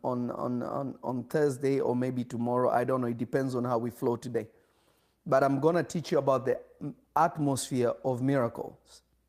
on, on, on, on Thursday or maybe tomorrow. I don't know. It depends on how we flow today. But I'm going to teach you about the atmosphere of miracles.